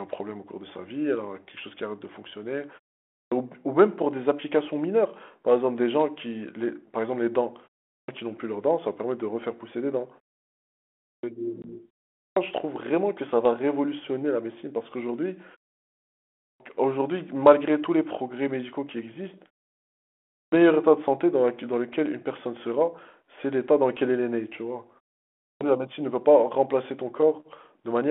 un problème au cours de sa vie, elle a quelque chose qui arrête de fonctionner. ou, ou même pour des applications mineures. Par exemple, des gens qui, les, par exemple, les dents. qui n'ont plus leurs dents, ça permet de refaire pousser des dents. les- les- vois, je trouve vraiment que ça va révolutionner la médecine parce qu'aujourd'hui, aujourd'hui, malgré tous les progrès médicaux qui existent, meilleur état de santé dans, la- dans lequel une personne sera, c'est l'état dans lequel elle est née, tu vois. Aujourd'hui, la médecine ne peut pas remplacer ton corps de manière